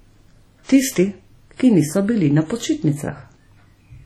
Tisti, ki niso bili na počitnicah.